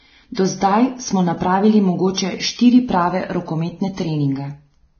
Do zdaj smo napravili mogoče štiri prave rokometne treninge.